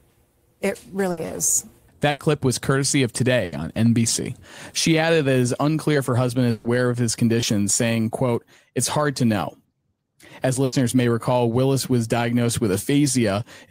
it really is. That clip was courtesy of Today on NBC. She added that it is unclear if her husband is aware of his condition, saying, quote, it's hard to know. As listeners may recall, Willis was diagnosed with aphasia